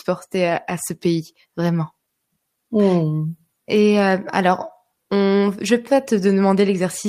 porter à, ce pays, vraiment. Hmm. Et euh, alors, on, je peux te demander l'exercice